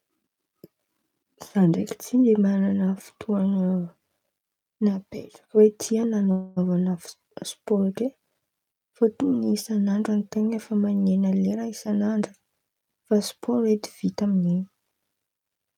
Za ndraiky tsy de man̈ana fotoan̈a napetraka oe ity ananaovan̈a spaoro eky fôtiny isan'andra an-ten̈a efa man̈ena lera isan'andra efa spaoro edy vita amin̈'iny,